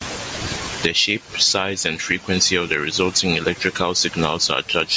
The shape, size, and frequency of the resulting electrical signals are judged.